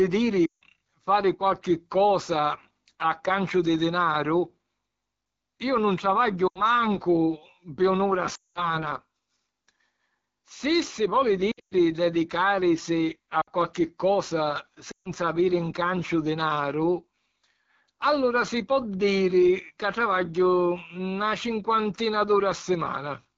diri fari qualchi cosa a canciu di dinaru, iu nun travagghiu mancu pi un'ura a Si si voli diri dedicàrisi a qualchi cosa senza aviri 'n canciu dinaru, allura si po diri ca travagghiu na cinquantina d'uri a simana.